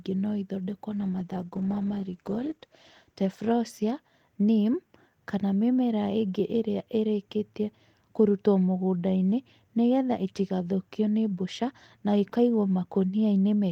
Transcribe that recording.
ĩngĩ no ithondekwo na mathangũ ma marigold, tephrosia, neem, kana mĩmera ĩngĩ ĩrĩa ĩrĩkĩtie kũrutwo mũgũnda-inĩ nĩgetha itigathũkio nĩ mbũca na ikaigwo makũniainĩ